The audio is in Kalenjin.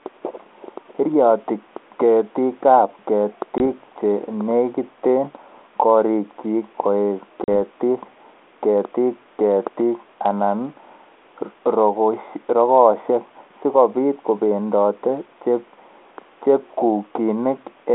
Iratyi keetiigap keetiik che neegitee koriikyik koek keetiik, keetiik, keetiik, anan rogoosyek, si kobiit kobendote chepkuginik